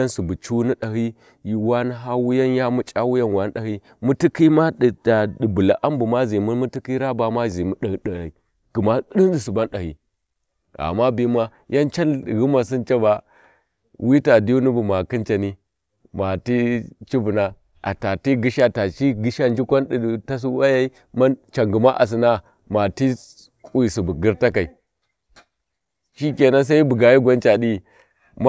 Subu cuni dahi wa na wuyau ya muc’a Wuyanwani dahi mutikhima cadi bulaau buma ʒimu muti ra ba'a zimu dahi gma diu di subau dahi ghama bima ya can ghumasin caba wi ta diyuni bu ma khin cani mati cuvuma a tati gyisha njukwa di tassi wayai mau can gma a sinna ƙwi suba girtakai shike nan Sai hi bugayi gwa ca di’i